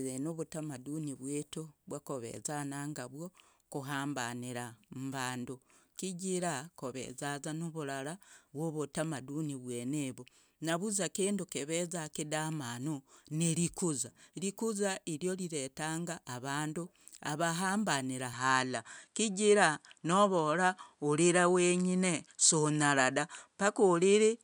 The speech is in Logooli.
nuvutamaduni rwitu vakorezanangavwo kuhambanira mmbandu kijira kuvezaza nuvurara vwi vutumaduni uweneivu navuza kindu keveza kidamanu nirikuza irikuza ryorivetanga vandu avahambaira hala kijira novora urira wengine sunyara da pakuriri